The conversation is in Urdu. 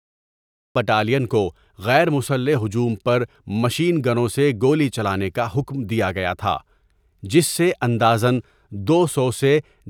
بٹالین کو غیر مسلح ہجوم پر مشین گنوں سے گولی چلانے کا حکم دیا گیا تھا، جس سے اندازاً دو سو سے